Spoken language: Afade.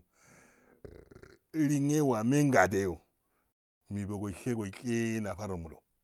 liyen e wa mongadego mibogo ishe nafara